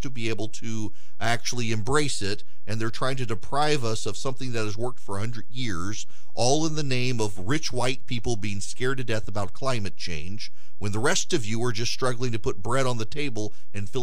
to be able to actually embrace it. And they're trying to deprive us of something that has worked for 100 years, all in the name of rich white people being scared to death about climate change, when the rest of you are just struggling to put bread on the table and fill